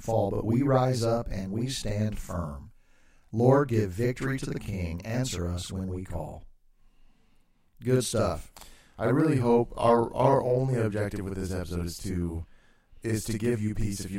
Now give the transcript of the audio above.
fall, but we rise up and we stand firm. Lord, give victory to the king. Answer us when we call. Good stuff. I really hope our our only objective with this episode is to is to give you peace if you